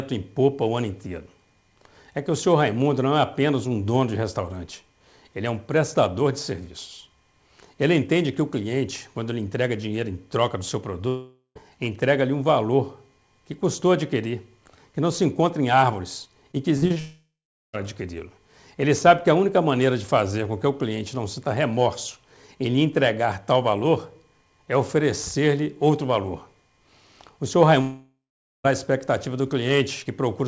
em popa o ano inteiro? É que o Sr. Raimundo não é apenas um dono de restaurante, ele é um prestador de serviços. Ele entende que o cliente, quando lhe entrega dinheiro em troca do seu produto, entrega-lhe um valor que custou adquirir, que não se encontra em árvores e que exige para adquiri-lo. Ele sabe que a única maneira de fazer com que o cliente não sinta remorso em lhe entregar tal valor é oferecer-lhe outro valor. O senhor Raimundo a expectativa do cliente que procura